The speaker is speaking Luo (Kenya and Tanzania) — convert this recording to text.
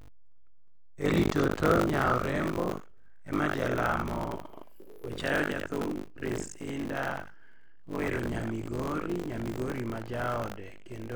Eli toto nya urembo, Emma Jalamo we chayo jathum, prince Hinda mowero nya Migori, Nyamigori ma jaode kendo